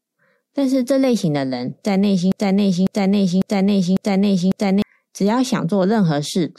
但是这类型的人在内心只要想做任何事都